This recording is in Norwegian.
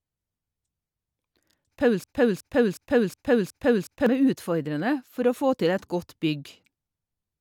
Paulsenkaia dermed utfordrende for å få til et godt bygg.